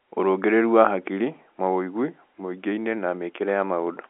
Ũrũngĩrĩru wa hakiri; mawũigui, mũingĩ inĩ, na mĩĩkĩre ya maũndũ